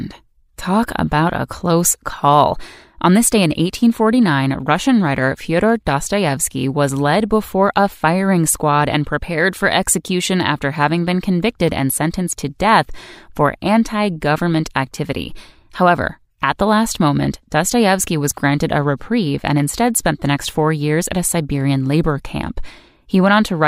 Talk about a close call. On this day in 1849, Russian writer Fyodor Dostoevsky was led before a firing squad and prepared for execution after having been convicted and sentenced to death for anti government activity. However, at the last moment, Dostoevsky was granted a reprieve and instead spent the next four years at a Siberian labor camp. He went on to